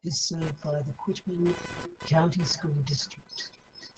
is served by the Quitman County School District.